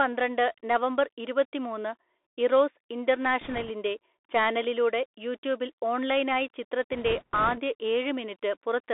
November ഇരുപത്തിമൂന്ന് Eros ഇന്റർനാഷണലിന്റെ ചാനലിലൂടെ യൂട്യൂബിൽ ഓൺലൈനായി ചിത്രത്തിന്റെ ആദ്യ ഏഴ് മിനിറ്റ് പുറത്തിറങ്ങി.